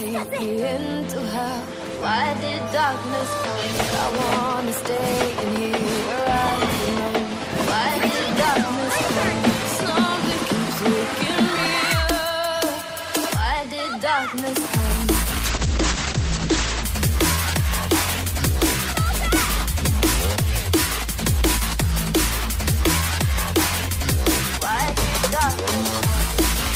darkness comes.